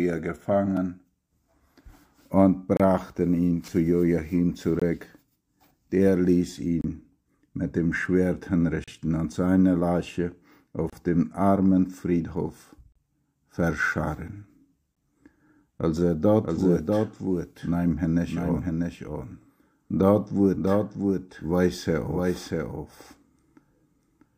gefangen und brachten ihn zu Joachim zurück. Der ließ ihn mit dem Schwert hinrichten und seine Leiche auf dem armen Friedhof verscharren als er dort wird, nahm er nicht an. Dort wird, weiß er auf.